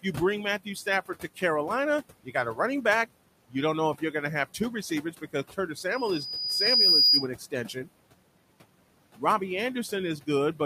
you bring Matthew Stafford to Carolina, you got a running back. You don't know if you're going to have two receivers because Curtis Samuel is Samuel is doing extension. Robbie Anderson is good, but